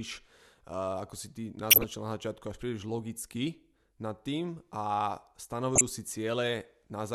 e, ako si ty naznačil na začiatku, až príliš logicky nad tým a stanovujú si ciele na